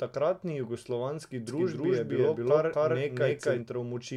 takratni jugoslovanski družbi je bilo kar nekaj centrov moči.